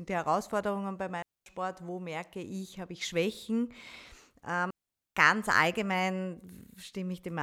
die Herausforderungen bei meinem Sport, wo merke ich, habe ich Schwächen. Ähm, ganz allgemein stimme ich dem